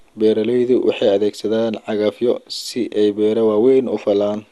Beeraleydu waxay adeegsadaan cagafyo si ay beero waaweyn u falaan.